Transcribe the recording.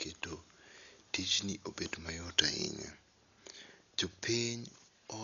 keto tijni obedo ma yot ahinya. Jo piny